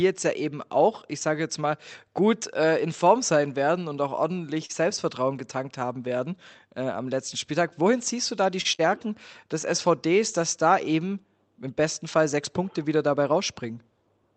jetzt ja eben auch, ich sage jetzt mal, gut äh, in Form sein werden und auch ordentlich Selbstvertrauen getankt haben werden äh, am letzten Spieltag. Wohin siehst du da die Stärken des SVDs, dass da eben im besten Fall sechs Punkte wieder dabei rausspringen?